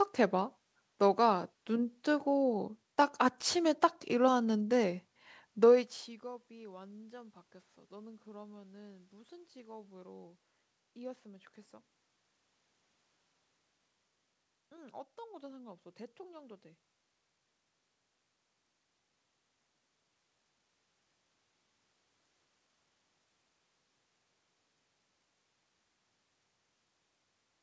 생각해봐. 너가 눈 뜨고 딱 아침에 딱 일어났는데 너의 직업이 완전 바뀌었어. 너는 그러면은 무슨 직업으로 이었으면 좋겠어? 응, 어떤 거든 상관없어. 대통령도 돼.